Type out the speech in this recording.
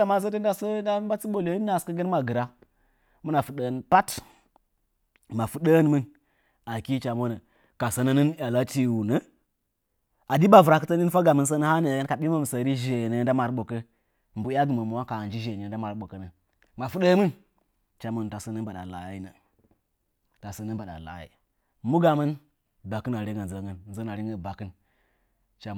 tsəmə səə nɗə tsuɓo lɨwo nɨnggəə sɨkəgən məgɨrə hɨmɨnə fɨɗəən pət, məfɨɗəən mɨn hɨchə monə kəsənənɨn yələtɨyu nə əɗɨ ɓəwɨrəkɨtə nɨn njɨməm kə ɓɨ məm sər zhəənətə nɗə mərɨɓokətə, mə fɨɗəmɨn lɨtchə monə tə sənə mɓəɗə lə əɨ, muɨgəmɨn, ɓəkɨnə rengo nzəngən, nzənərengə ɓəkɨn, ɓəkɨnə